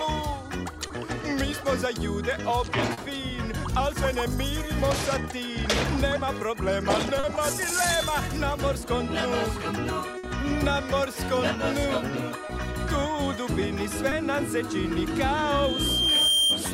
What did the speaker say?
tlu Mi smo za jude opet fin ne mirimo sa tim Nema problema, nema dilema Na morskom dnu Na morskom dnu Tu u dubini sve nam se čini kao u